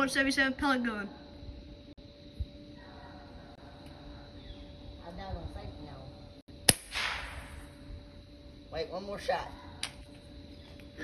177 pellet gun. Wait, one more shot.